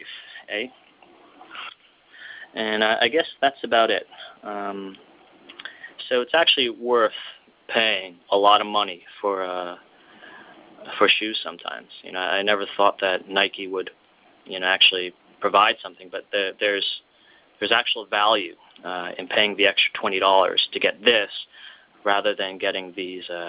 eh? And uh, I guess that's about it. Um, so it's actually worth paying a lot of money for uh, for shoes sometimes. You know, I never thought that Nike would, you know, actually provide something, but there, there's there's actual value uh, in paying the extra twenty dollars to get this rather than getting these uh,